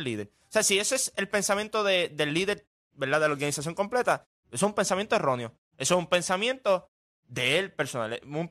líder. O sea, si ese es el pensamiento del líder, ¿verdad? De la organización completa, eso es un pensamiento erróneo. Eso es un pensamiento de él personal, un